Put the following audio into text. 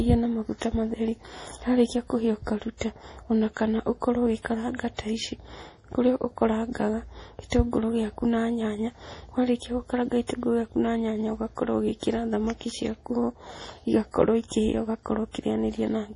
na magũta matheri, nyarikia kũhĩa ũkaruta, o na kana ũkorwo ũgĩkaranga ta ici, ũrĩa ũkarangaga gĩtũngũrũ gĩaku na nyanya. Warĩkia gũkaranga gĩtũngũrũ gĩaku na nyanya, ũgakorwo ũgĩkĩra thamaki ciaku ho, igakorwo ikĩhĩa na gũgakorwo ũkĩrĩyanĩria na